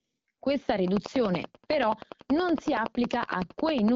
Questa riduzione però non si applica a quei